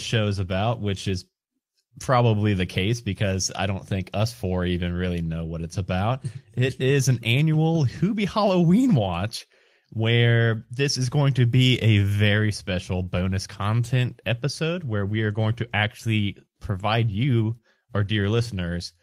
show is about, which is probably the case because I don't think us four even really know what it's about. It is an annual Hubie Halloween watch where this is going to be a very special bonus content episode where we are going to actually provide you, our dear listeners,